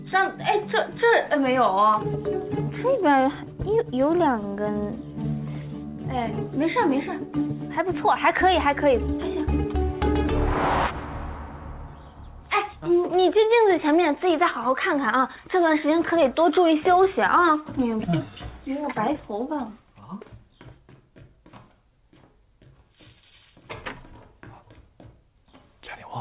这哎这这哎没有这边有有两根，哎，没事儿没事儿，还不错还可以还可以还行。你你去镜子前面自己再好好看看啊！这段时间可得多注意休息啊！你你有白头发了。